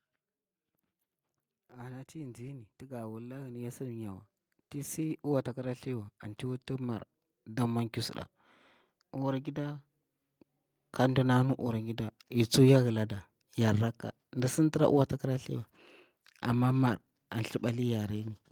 Arna ti i tsiri, tiga wula ngini ya sidi myawa, ti si uwa aɗeta krathiwa, anti avuti marar na mwanci suɗa, uwargida ka dina kwa nu uwar gida, i tsuwa ya hilada, yan rakka, ndi sintira uwa aɗeta krathiwa, amma maranna thliptali yare ni,